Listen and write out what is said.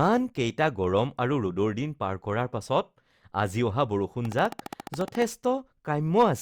ইমানকেইটা গৰম আৰু ৰ’দৰ দিন পাৰ কৰাৰ পাছত আজি অহা বৰষুণজাক যথেষ্ট কাম্য